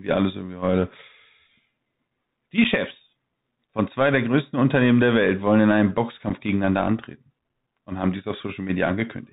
wie alles irgendwie heute. Die Chefs von zwei der größten Unternehmen der Welt wollen in einem Boxkampf gegeneinander antreten und haben dies auf Social Media angekündigt.